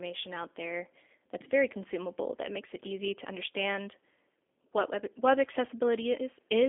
information out there that's very consumable that makes it easy to understand what web, web accessibility is, is